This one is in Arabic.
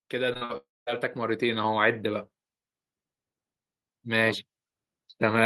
كده انا سألتك مرتين اهو عد بقى آه. ماشي تمام